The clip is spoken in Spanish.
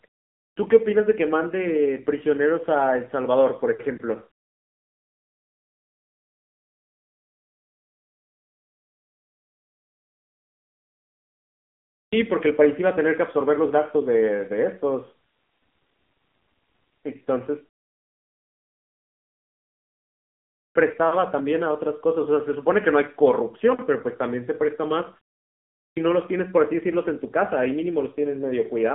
tú qué opinas de que mande prisioneros a El Salvador, por ejemplo? Sí, porque el país iba a tener que absorber los gastos de, de estos. Entonces, prestaba también a otras cosas. O sea, se supone que no hay corrupción, pero pues también se presta más si no los tienes, por así decirlos, en tu casa. Ahí mínimo los tienes medio